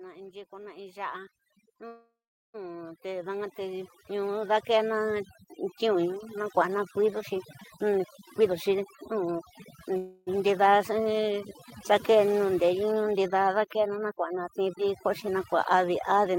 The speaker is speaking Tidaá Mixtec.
nyikona in yasa danga te ñu dakena ñituni ñakusa dakudoxi kuridoxi ni. ndida xa dake nu ndeyu, ndida, dakena ña kua da dikoxi, ña kua adi, adi,